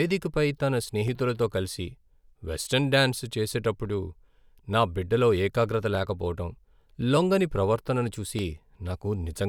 వేదికపై తన స్నేహితులతో కలిసి వెస్టర్న్ డాన్స్ చేసేటప్పుడు నా బిడ్డలో ఏకాగ్రత లేకపోవడం, లొంగని ప్రవర్తనను చూసి నాకు నిజంగా